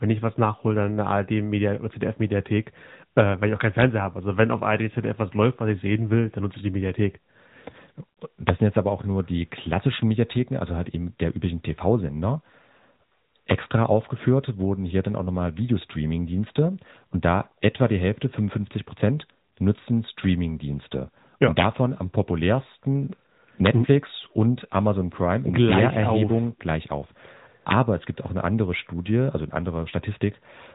Wenn ich was nachhole, dann in der ARD Media oder ZDF Mediathek, äh, weil ich auch keinen Fernseher habe. Also wenn auf ARD ZDF was läuft, was ich sehen will, dann nutze ich die Mediathek. Das sind jetzt aber auch nur die klassischen Mediatheken, also halt eben der üblichen TV-Sender. Extra aufgeführt wurden hier dann auch nochmal Videostreaming-Dienste und da etwa die Hälfte, 55 Prozent, nutzen Streaming-Dienste. Ja. Und davon am populärsten Netflix und Amazon Prime in gleich der Erhebung auf. gleich auf. Aber es gibt auch eine andere Studie, also eine andere Statistik